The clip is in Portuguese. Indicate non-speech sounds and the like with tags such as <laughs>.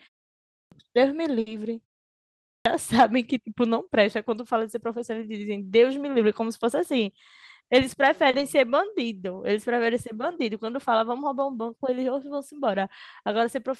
outro, Deus me livre. Tipo, já <laughs> sabem que, tipo, não presta. Quando fala de ser professor, eles dizem, Deus me livre, como se fosse assim. Eles preferem ser bandido. Eles preferem ser bandido. Quando fala, vamos roubar um banco, eles "Oxe, vão-se embora. Agora, ser